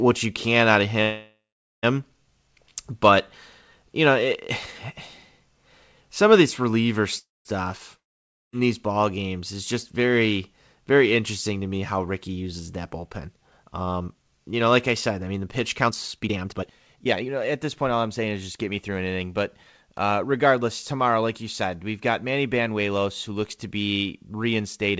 what you can out of him, but you know it, some of this reliever stuff these ball games is just very very interesting to me how Ricky uses that bullpen. Um, you know, like I said, I mean the pitch counts be damned, but yeah, you know, at this point all I'm saying is just get me through an inning. But uh, regardless, tomorrow, like you said, we've got Manny Banuelos who looks to be reinstated